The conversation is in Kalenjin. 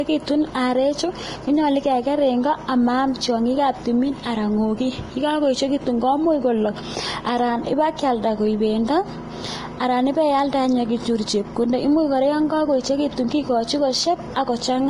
arechu konyolu keger en go ama am tiong'ik ab timin anan ng'ogik. Ye kagoechegitu komuch kolok anan iba kealda koik bendo anan ibealda ak inyoru chepkondok. Imuch kora yon kogoechegitun kigochi kosieb ak ko